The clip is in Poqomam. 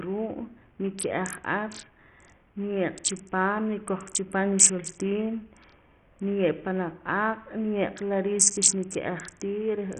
ruu' nike'aj ar niye' qa chipaam nikoj chipaam nuxortiin niye'pa panaa' q'aaq' niye'qa la riij ke xnike'aj tii reh